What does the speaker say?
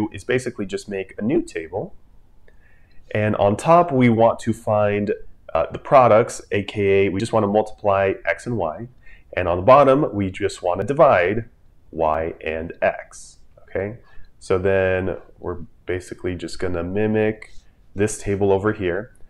is basically just make a new table, and on top we want to find uh, the products, aka we just want to multiply x and y, and on the bottom we just want to divide y and x, okay? So then we're basically just going to mimic this table over here.